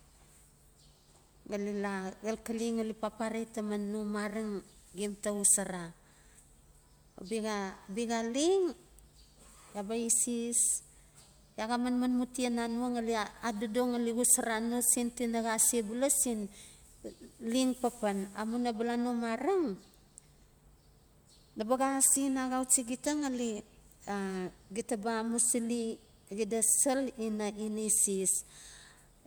ngali ia xaxale ngali apare taman no mareng gem ta xosora. Biaxa, biaxa leng ya ba eses, ya xa man man mu tia nanua ngali adodo ngali xosora no sen tinaxa sebula sin leng papan, a muina bala no mareng naba xa asen axauchi gita ngali a gita ba amu sili xida sel ina ineses.